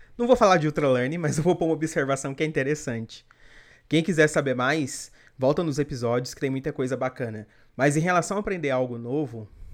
Não vou falar de Ultralane, mas eu vou pôr uma observação que é interessante. Quem quiser saber mais, volta nos episódios que tem muita coisa bacana. Mas em relação a aprender algo novo,